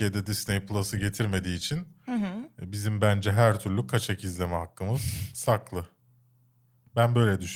Disney Plus'ı getirmediği için hı hı. E, bizim bence her türlü kaçak izleme hakkımız saklı. Ben böyle